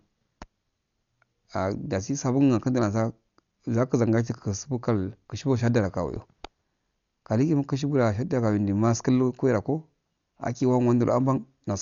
ah dasi suibun ankundanasa zaku zandasa zakuzanga zubukul sudukal kusugo shadda akawe'o qadigen mukushi fuda shadda mawindi maskulo kwai rako akiwandilo aban nasku